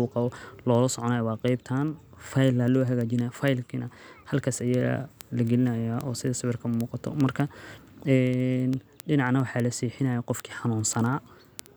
qabow loo soconay waa qaybta file la loha gajinayo. Faylkina halkaas ay iga laginaaya oo sidis sawerka muuqato marka, ee dhinaca now xilli sii xiina ay qofkii xanuunsanaa